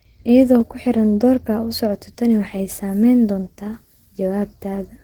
iyadoo ku xiran doorka aad u socoto tani waxay saameyn doontaa jawaabtaada